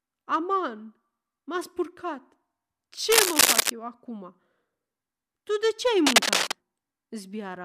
Aman, m-a spurcat. Ce mă fac eu acum?" Tu de ce ai mâncat? Zbiară